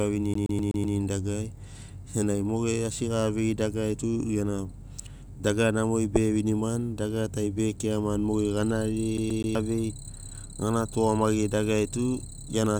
uravinirini dagarari sena mogeri asi gara veiri dagarari tu giana dagara namori bege vinimani dagara tari bege kiramani mogeri ga narini ga vei gana tugamagiri dagarari tu giana